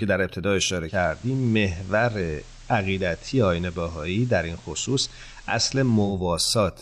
که در ابتدا اشاره کردیم محور عقیدتی آین باهایی در این خصوص اصل مواسات